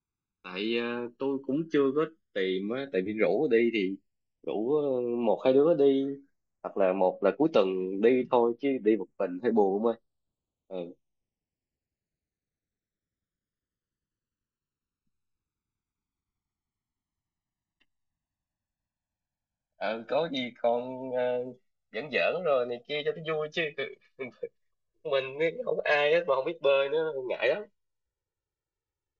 tại ờ, tôi cũng chưa có tìm á tại vì rủ đi thì rủ ờ, một hai đứa đi hoặc là một là cuối tuần đi thôi chứ đi một mình hơi buồn thôi ừ. ờ có gì còn ờ, giỡn giỡn rồi này kia cho nó vui chứ mình ấy, không có ai hết mà không biết bơi nữa ngại lắm